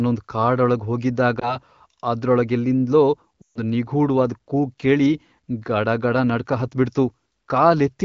ನಾನೊಂದ್ ಕಾಡೊಳಗ್ ಹೋಗಿದ್ದಾಗ ಅದ್ರೊಳಗೆಲ್ಲಿಂದ್ಲೋ ನಿಗೂಢ್ವಾದ್ ಕೂಗ್ ಕೇಳಿ ಗಡಗಡ ನಡ್ಕ ಹತ್ಬಿಡ್ತು.. ಕಾಲ್ಎತ್ತಿಡಕ್ಕೇ